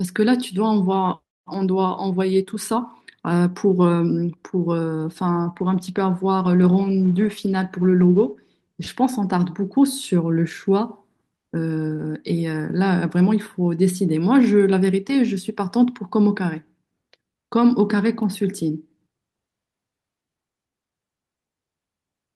parce que là, tu dois envoyer, on doit envoyer tout ça euh, pour, euh, pour, euh, 'fin, pour un petit peu avoir le rendu final pour le logo. Et je pense qu'on tarde beaucoup sur le choix. euh, et euh, là, vraiment, il faut décider. Moi, je, la vérité, je suis partante pour Comme au carré, comme au carré consulting.